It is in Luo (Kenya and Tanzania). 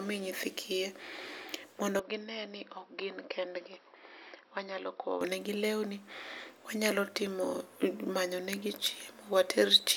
wami nyithi kiye mondo gineni ok gin kendgi. Wanyalo kowo negi lewni, wanyalo manyo negi chiemo water